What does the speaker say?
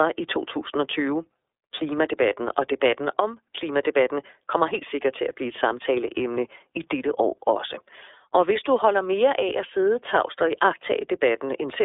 i 2020? Klimadebatten og debatten om klimadebatten kommer helt sikkert til at blive et samtaleemne i dette år også. Og hvis du holder mere af at sidde tavst og iagtage debatten end selv